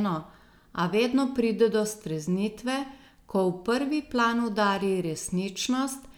a vedno pride do streznitve, ko v prvi plan udari resničnost,